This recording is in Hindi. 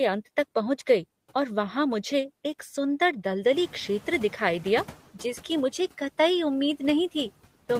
अंत पर पहुंच गई और वहां मुझे एक सुंदर दलदली क्षेत्र दिखाई दिया जिसकी मुझे कतई उम्मीद नहीं थी तो